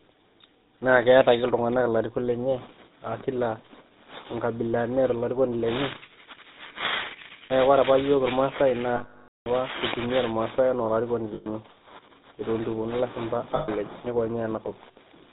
naakeeta apa iltunganak olarikoni lenye aa kila enkabila neeta olarikoni lenye neeku ore apa iyiok irmaasae naa apa eitumiya irmaasae enaa olarikoni lenye eton eitu epuonu ilashumba aalej ,eitu eikonyaa enakop.